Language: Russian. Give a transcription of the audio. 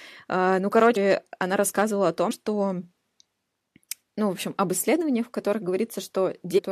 А, ну, короче, она рассказывала о том, что ну, в общем, об исследованиях, в которых говорится, что дети, которые